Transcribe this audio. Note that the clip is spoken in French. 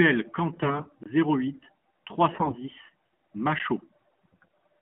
Ruelle Quentin, zéro huit, trois cent dix Machault